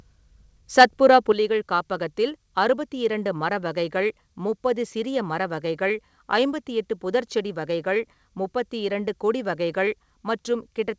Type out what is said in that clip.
சத்புரா புலிகள் காப்பகத்தில் அறுபத்தி இரண்டு மர வகைகள், முப்பது சிறிய மர வகைகள், ஐம்பத்தி எட்டு புதர்ச்செடி வகைகள், முப்பத்தி இரண்டு கொடி வகைகள் மற்றும் கிட்டத்தட்ட